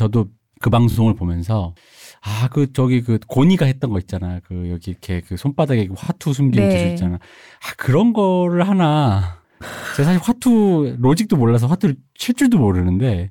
저도 그 방송을 보면서 아 그 저기 그 고니가 했던 거 있잖아 그 여기 이렇게 그 손바닥에 그 화투 숨기는 네. 있잖아 아 그런 거를 하나 제가 사실 화투 로직도 몰라서 화투를 칠 줄도 모르는데